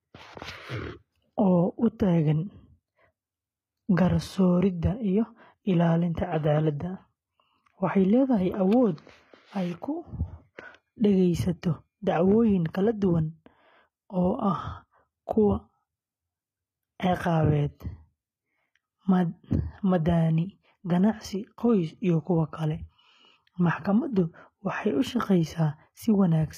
oo u taagan garsooridda iyo ilaalinta cadaaladda. Waxay leedahay awood ay ku dhegaysato dacwooyin kala duwan oo ah kuwo ciqaabeed, madani, ganacsi, qoys, iyo kuwo kale. Maxkamaddu waxay u shaqeysaa si